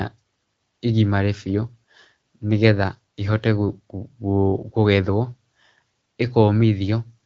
ĩgimare biũ nĩgetha ĩhote kũgethwo, ĩkomithio